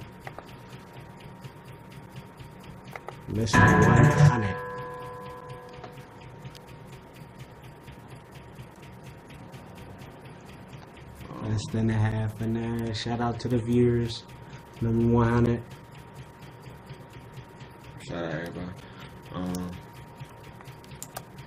on. Mr. 100. less than a half in there. Shout out to the viewers, number 100. Shout out everybody. Um,